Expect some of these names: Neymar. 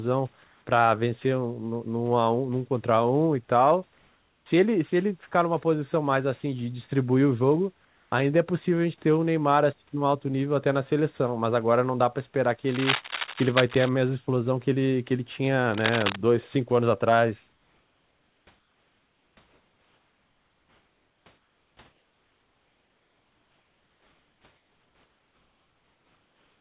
explosão para vencer um, num, num a um, num contra um e tal, se ele, se ele ficar numa posição mais assim de distribuir o jogo Ainda é possível a gente ter o Neymar assim, no alto nível até na seleção, mas agora não dá para esperar que ele, que ele vai ter a mesma explosão que ele, que ele tinha, né, dois, cinco anos atrás.